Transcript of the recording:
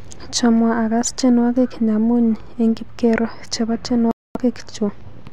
Chamwa akas tyenwokik nyamuny eng kipkero chebo tyenwokik chu.